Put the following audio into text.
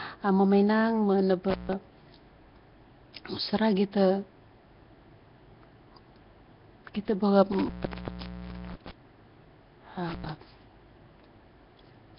a mamainang ma naba xosara gita gita ba xap axap.